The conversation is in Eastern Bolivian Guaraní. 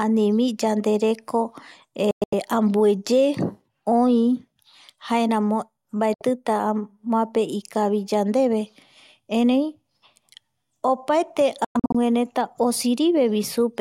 anivi yandereko ambueye oï jaeramo mbaetita amoape ikavi yandeve erei opaete amogue reta osirive vi supe